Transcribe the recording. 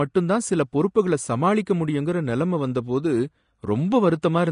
மட்டும் தான் சில பொறுப்புகள சமாளிக்க முடியுங்கிற நிலைம வந்தபோது ரொம்ப வருத்தமா